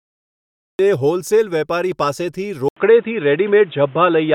જઈને હોલસેલ વેપારી પાસેથી રોકડેથી રેડીમેઈડ ઝભ્ભા લઈ